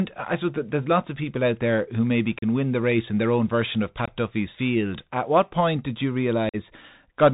I suppose that there's lots of people out there who maybe can win the race in their own version of Pat Duffy's field. At what point did you realise? God,